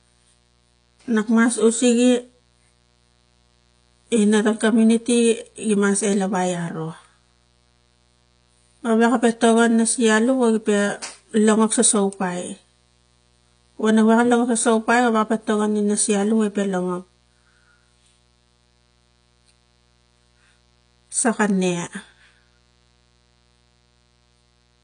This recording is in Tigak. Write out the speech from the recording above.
nak mas usege ina la community imas elebai aro, gawek ape tawan na siak alu wope a longok soso wo ipai wana we alak so upai wapa togon ina sia alu i pe longok so ka ne ia.